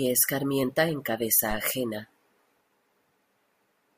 escarmienta en cabeza ajena.